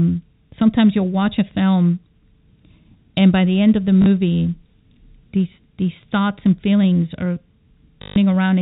sometimes you'll watch a film and by the end of the movie, these these thoughts and feelings are turning around